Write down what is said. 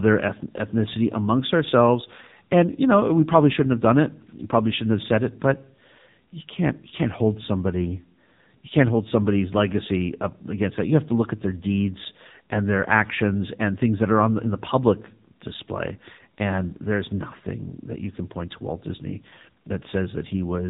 other eth- ethnicity amongst ourselves and you know, we probably shouldn't have done it. We probably shouldn't have said it, but you can't you can't hold somebody you can't hold somebody's legacy up against that. You have to look at their deeds and their actions and things that are on the, in the public display. And there's nothing that you can point to Walt Disney that says that he was